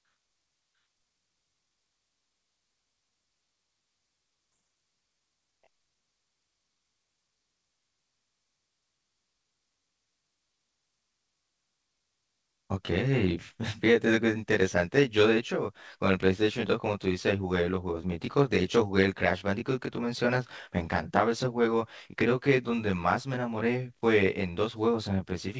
Ok, fíjate que es interesante. Yo, de hecho, con el PlayStation 2, como tú dices, jugué los juegos míticos. De hecho, jugué el Crash Bandicoot que tú mencionas. Me encantaba ese juego. Y creo que donde más me enamoré fue en dos juegos en específico,